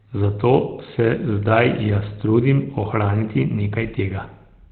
Zato se zdaj jaz trudim ohraniti nekaj tega.